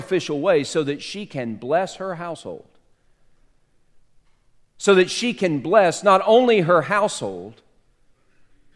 way so that she can bless her household. So that she can bless not only her household,